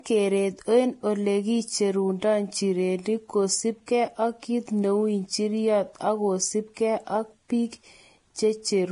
keret eng elekicherundo injirenik kosibge ok kit neu injiryot okosibge ak bik checheru.